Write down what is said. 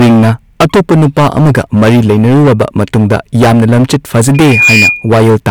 ꯇꯨꯔꯤꯡꯅ ꯑꯇꯣꯞꯄ ꯅꯨꯄꯥ ꯑꯃꯒ ꯃꯔꯤ ꯂꯩꯅꯔꯨꯔꯕ ꯃꯇꯨꯡꯗ, ꯌꯥꯝꯅ ꯂꯝꯆꯠ ꯐꯖꯗꯦ ꯍꯥꯢꯅ ꯋꯥꯌꯦꯜ